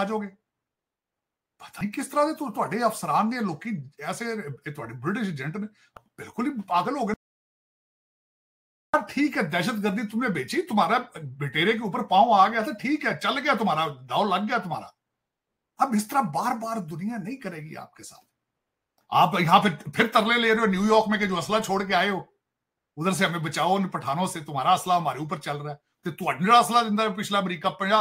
जाओगे पता नहीं किस तरह के तो अफसरान ने लोग ऐसे ब्रिटिश एजेंट ने बिल्कुल ही पागल हो गए यार ठीक है दहशत गर्दी तुमने बेची तुम्हारा बिटेरे के ऊपर पाँव आ गया था तो ठीक है चल गया तुम्हारा दाव लग गया तुम्हारा अब इस तरह बार बार दुनिया नहीं करेगी आपके साथ आप यहाँ पे फिर तरले ले रहे हो न्यूयॉर्क में के जो असला छोड़ के आए हो उधर से हमें बचाओ उन पठानों से तुम्हारा असला हमारे ऊपर चल रहा है तो ਤੁਹਾਡਾ असला दिता है पिछला अमरीका पंजा